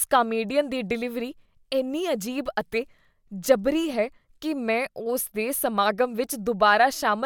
comedian ਦੀ delivery ਇੰਨੀ ਅਜੀਬ ਅਤੇ ਜਬਰੀ ਹੈ ਕੀ ਮੈਂ ਉਸ ਦੇ ਸਮਾਗਮ ਵਿੱਚ ਦੁਬਾਰਾ ਸ਼ਾਮਲ